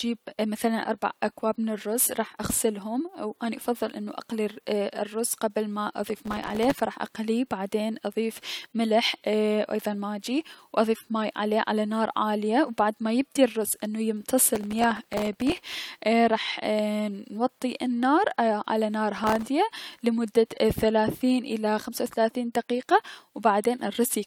اجيب مثلا اربع اكواب من الرز راح اغسلهم، و اني افضل انو اني اقلي اي- الرز قبل ما اني اضيف ماي عليه فراح اقليه و بعدين اضيف ملح و ايضا ماجي و اضيف ماي عليه على نار عالية و بعد ما يبدي الرز انو يمتص المياه بيه اي راح اي نوطي النار على نار هادية لمدة ثلاثين الى خمسة و ثلاثين دقيقة و بعدين الرز